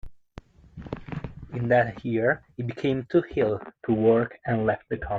In that year he became too ill to work and left the